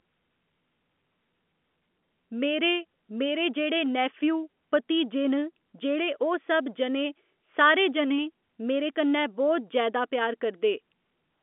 मेरे मेरे जेह्ड़े नैफिऊ, भतीजे न जेह्ड़े ओह् सब जनें सारे जनें मेरे कन्नै बहुत जैदा प्यार करदे।